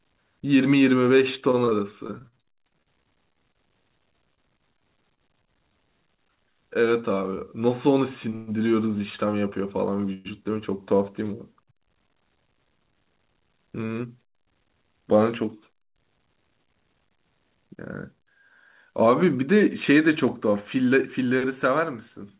20-25 ton arası. Evet abi. Nasıl onu sindiriyoruz işlem yapıyor falan vücut değil mi? Çok tuhaf değil mi? Hı. Bana çok yani. Abi bir de şey de çok tuhaf. Fille, filleri sever misin?